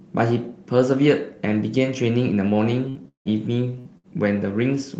but he persevered and began training in the morning evening when the rinks